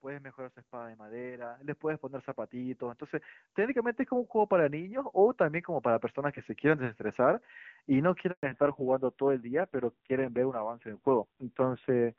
puedes mejorar su espada de madera, les puedes poner zapatitos. Entonces, técnicamente es como un juego para niños o también como para personas que se quieran desestresar y no quieran estar jugando todo el día, pero quieren ver un avance en el juego. Entonces,